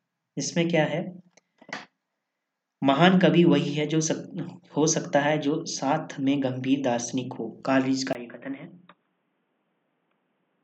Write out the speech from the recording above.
इसमें क्या है महान कवि वही है जो सक, हो सकता है जो साथ में गंभीर दार्शनिक हो कालरिज का ये कथन है